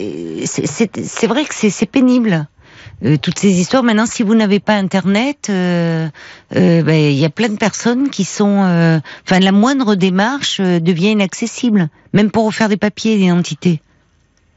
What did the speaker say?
c'est vrai que c'est pénible. Euh, toutes ces histoires. Maintenant, si vous n'avez pas Internet, ben, il y a plein de personnes qui sont... Enfin, la moindre démarche devient inaccessible, même pour refaire des papiers d'identité.